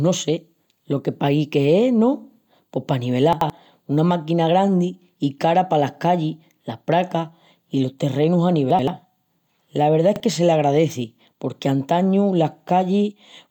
no sé, lo que pahi que es, no? Pos pa anivelal, una máquina grandi i cara palas callis, las praças i los terrenus anivelal. La verdá es que s'agraleci porque antañu las callis